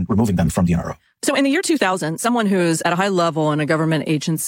removing them from the NRO. So, in the year 2000, someone who's at a high level in a government agency,